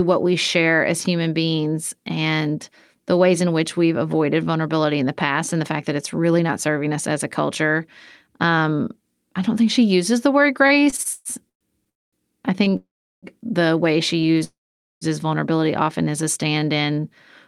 what we share as human beings and the ways in which we've avoided vulnerability in the past and the fact that it's really not serving us as a culture. Um, I don't think she uses the word grace. I think the way she uses vulnerability often is a stand in